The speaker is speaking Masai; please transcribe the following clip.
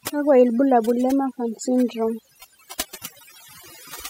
Kakwa ibulabul le Marfan syndome?